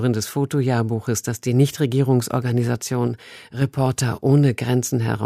des Fotojahrbuches, das die Nichtregierungsorganisation Reporter ohne Grenzen